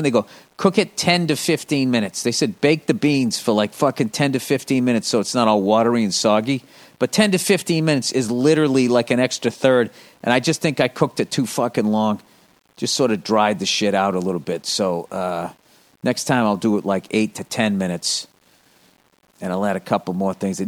they go cook it 10 to 15 minutes. They said bake the beans for like fucking 10 to 15 minutes so it's not all watery and soggy. But 10 to 15 minutes is literally like an extra third. And I just think I cooked it too fucking long. Just sort of dried the shit out a little bit. So uh, next time I'll do it like 8 to 10 minutes. And I'll add a couple more things. It